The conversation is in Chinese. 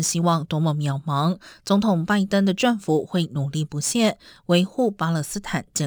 希望多么渺茫，总统拜登的政府会努力不懈维护巴勒斯坦建